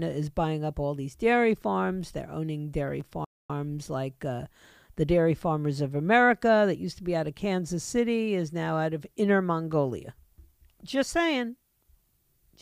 is buying up all these dairy farms. They're owning dairy farms like uh, the Dairy Farmers of America, that used to be out of Kansas City, is now out of Inner Mongolia. Just saying.